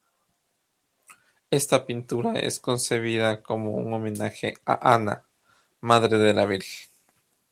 Esta pintura es concebida como un homenaje a Ana, madre de la Virgen.